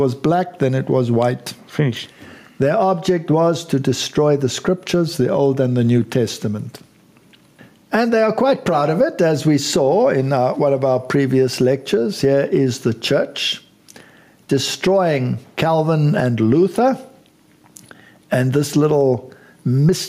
was black, then it was white. Finished. Their object was to destroy the scriptures, the Old and the New Testament. And they are quite proud of it, as we saw in uh, one of our previous lectures. Here is the church destroying Calvin and Luther. And this little mischievous